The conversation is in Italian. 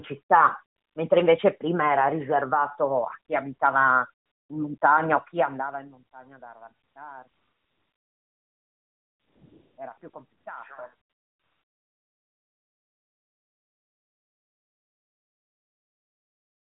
città, mentre invece prima era riservato a chi abitava in montagna o chi andava in montagna ad arrampicarsi, quindi era più complicato.